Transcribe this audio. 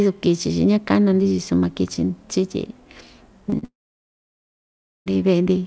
so kichi‑chi ña‑kana‑ndi chi‑chi su makichi‑chi tyi ve'e‑ndi